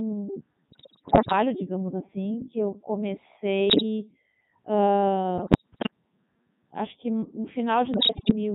um trabalho, digamos assim, que eu comecei, uh, acho que no final de